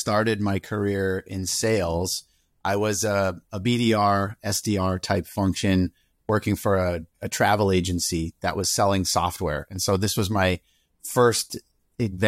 started my career in sales. I was a, a BDR, SDR type function working for a, a travel agency that was selling software. And so this was my first